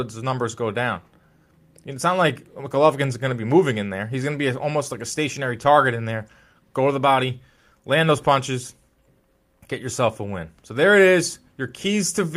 those numbers go down? It's not like Golovkin's going to be moving in there. He's going to be almost like a stationary target in there. Go to the body, land those punches, get yourself a win. So there it is. Your keys to